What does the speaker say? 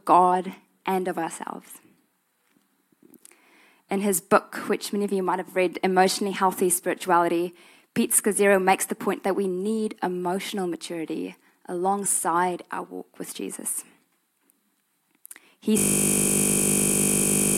God and of ourselves. In his book, which many of you might have read, Emotionally Healthy Spirituality, Pete Scazzero makes the point that we need emotional maturity alongside our walk with Jesus. He